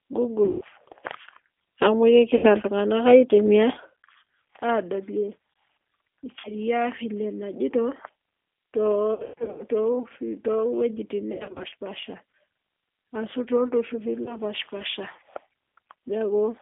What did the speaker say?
google amu kegira iltunganak aitumia adolie Sheria vile najito too weujitin napashipasha, ashu toltururi lopashipasha neaku